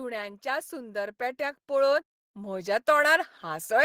सुण्यांच्या सुंदर पेट्यांक पळोवन म्हज्या तोंडार हांसो